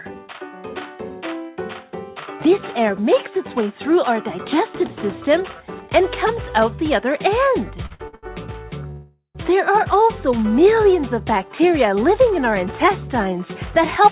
This air makes its way through our digestive system and comes out the other end. There are also millions of bacteria living in our intestines that help